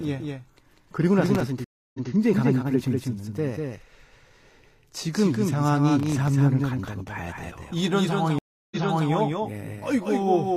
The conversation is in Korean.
예. 그리고 나서 이제 굉장히 강한 인플레이션이 있었는데 지금 이 상황이 2, 3년을 간다고 봐야 돼요. 이런 상황이요? 예. 아이고.